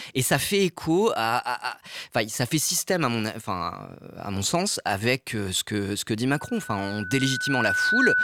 Et ça fait écho à. enfin, ça fait système, à mon, enfin, à mon sens, avec euh, ce que, ce que dit Macron. Enfin, en délégitimant la foule,